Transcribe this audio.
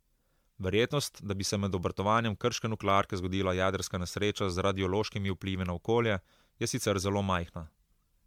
Verjetnost, da bi se med obratovanjem krške nuklearke zgodila jedrska nesreča z radiološkimi vplivi na okolje, je sicer zelo majhna.